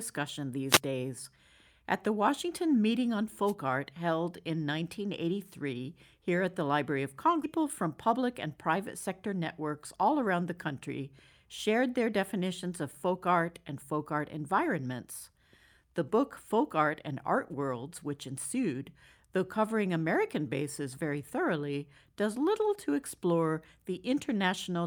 discussion these days. At the Washington Meeting on Folk Art held in 1983 here at the Library of Congress, people from public and private sector networks all around the country shared their definitions of folk art and folk art environments. The book Folk Art and Art Worlds, which ensued, though covering American bases very thoroughly, does little to explore the international